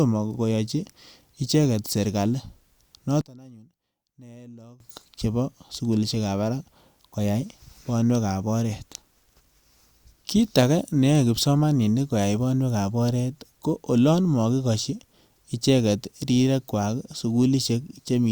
tugun che tomkeyochi icheget sergali, noton anyun ne yoe look chebo sugulisiekab barak koyai banwekab oret. Kit age neyoe kipsomaninik koyai banwekab oret ko olan magikosyi icheget rirekwak sugulisiek che